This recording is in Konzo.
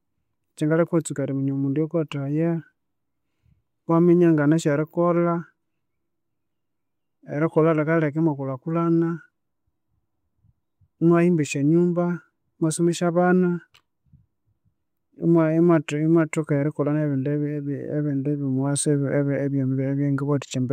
kyangaleka iwatsuka eriminya omundu oyowukayathahaya, iwaminya nganasi erikolha, erikolha rikalheka imwakulhakulhana, imwahimba esyanyumba, imwasomesya abana, imwathoka erikolha ebindi byomuwasu ebyangabawathikya